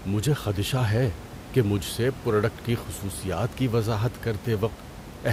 مجھے خدشہ ہے کہ مجھ سے پروڈکٹ کی خصوصیات کی وضاحت کرتے وقت